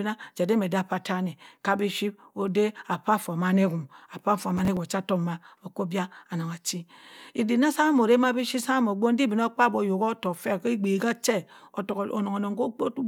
bina che edemocho akpa atan kah bi ship odeh apah fa emani ehum pah fa emani chan ho ocha-tokk mah oku obia aneng achi idok na sah noh orema ship sah moh ogbon chi obinokpabi oyok otokk feh heh egbagha che otokk onong onong ma ogbe